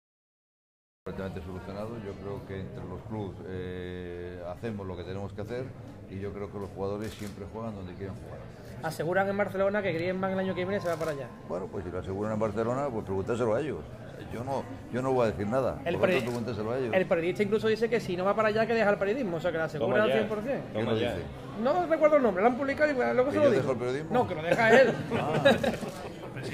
completamente solucionado. Yo creo que entre los clubes eh, hacemos lo que tenemos que hacer y yo creo que los jugadores siempre juegan donde quieran jugar. ¿Aseguran en Barcelona que Griezmann el año que viene se va para allá? Bueno, pues si lo aseguran en Barcelona, pues pregúntaselo a ellos. yo no, yo no voy a decir nada. El, el periodista incluso dice que si no va para allá, que deja el periodismo. O sea, que lo asegura al 100%. ¿Qué no, dice? no recuerdo el nombre, lo han publicado y luego se lo yo digo. Dejo el periodismo? No, que lo deja él. Ah.